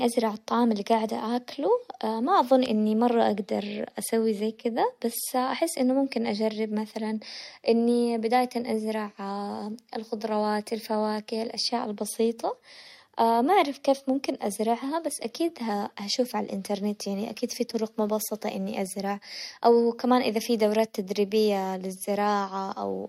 ازرع الطعام اللي قاعدة اكله ما اظن اني مرة اقدر اسوي زي كذا، بس احس انه ممكن اجرب مثلا اني بداية ازرع الخضروات، الفواكه، الاشياء البسيطة، ما اعرف كيف ممكن ازرعها بس اكيد اشوف على الانترنت يعني اكيد في طرق مبسطة اني ازرع، او كمان اذا في دورات تدريبية للزراعة او